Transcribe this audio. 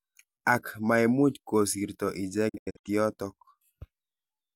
Ak maimuch kosirto icheket kiotok.